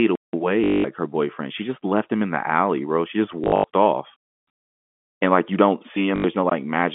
away like her boyfriend. She just left him in the alley, bro. She just walked off. And like you don't see him. There's no like magic